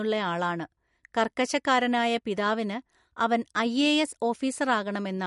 നിന്നുള്ളയാളാണ്, കർക്കശക്കാരനായ പിതാവിന് അവൻ ഐഎഎസ് ഓഫീസറാകണം